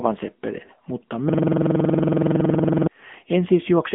seppelen, mutta me En siis juokse